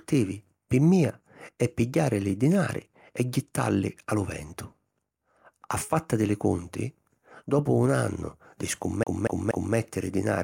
sportivi pi mia è pigghiari li dinari e jittalli a lu ventu. A fatta di li cunti, dopu un annu di scummèttiri dinari